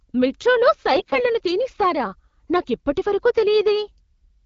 మెట్రోలో సైకిళ్లను తేనిస్తారా. నాకిప్పటివరకు తెలియదే.